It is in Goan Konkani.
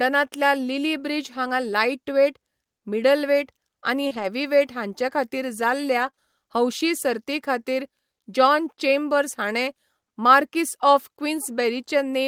लंडनांतल्या लिली ब्रिज हांगा लाइटवेट, मिडलवेट आनी हेवीवेट हांचेखातीर जाल्ल्या हौशी सर्तीखातीर जॉन चेंबर्स हाणें मार्कीस ऑफ क्वीन्सबेरीचे नेम